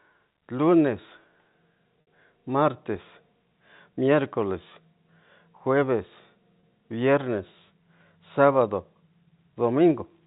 Lunes, martes, miércoles, jueves, viernes, sábado, domingo.